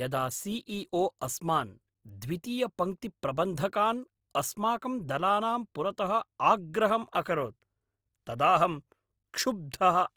यदा C E O अस्मान्, द्वितीयपङ्क्तिप्रबन्धकान्, अस्माकं दलानां पुरतः आग्रहम् अकरोत् तदाहं क्षुब्धः